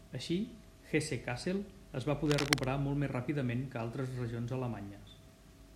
Així, Hesse-Kassel es va poder recuperar molt més ràpidament que altres regions alemanyes.